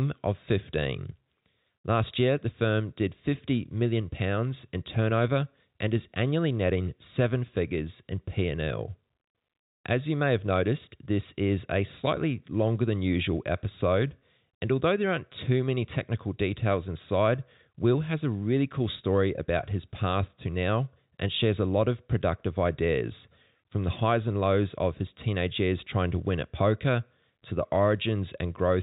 of 15. Last year, the firm did £50 million in turnover and is annually netting seven figures in P&L. As you may have noticed, this is a slightly longer than usual episode, and although there aren't too many technical details inside, Will has a really cool story about his path to now and shares a lot of productive ideas. From the highs and lows of his teenage years trying to win at poker, to the origins and growth